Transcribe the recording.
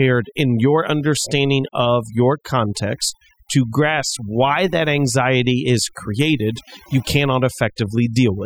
prepared in your understanding of your context to grasp why that anxiety is created, you cannot effectively deal with